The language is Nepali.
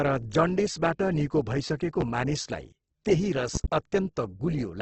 जन्डिसबाट निको भइसकेको मानिसलाई त्यही रस अत्यन्त गुलियो